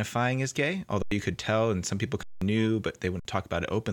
identifying as gay, although you could tell and some people kind knew, but they wouldn't talk about it openly